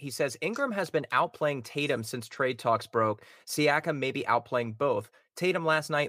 He says Ingram has been outplaying Tatum since trade talks broke. Siakam may be outplaying both. Tatum last night,